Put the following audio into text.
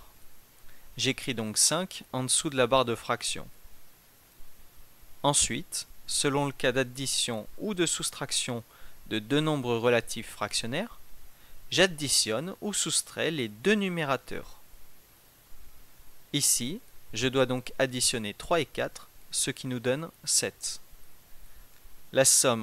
J'écris donc 5 en dessous de la barre de fraction. Ensuite, selon le cas d'addition ou de soustraction de deux nombres relatifs fractionnaires, j'additionne ou soustrais les deux numérateurs. Ici, je dois donc additionner 3 et 4, ce qui nous donne 7. La somme